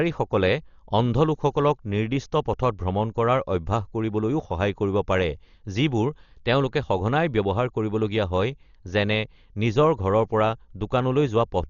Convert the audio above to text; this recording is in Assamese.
পেচাদাৰীসকলে অন্ধ লোকসকলক নিৰ্দিষ্ট পথত ভ্ৰমণ কৰাৰ অভ্যাস কৰিবলৈও সহায় কৰিব পাৰে যিবোৰ তেওঁলোকে সঘনাই ব্যৱহাৰ কৰিব লগীয়া হয়, যেনে নিজৰ ঘৰৰ পৰা দোকানলৈ যোৱা